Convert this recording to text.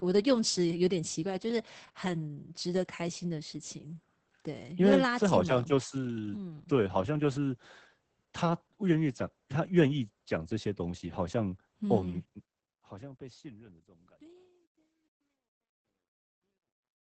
我的用词有点奇怪，就是很值得开心的事情，对，因为这好像就是，对，好像就是他愿意讲，他愿意讲这些东西，好像哦，你。好像被信任的这种感觉。对对对对。呃，因为你要